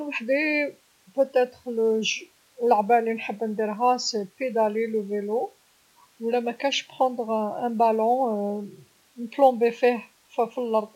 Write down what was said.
وحدي بلاك اللعبه لنحب نديرها هي ندور الدراجه و لا مكانش ندي كره و نتكور فيه في لرض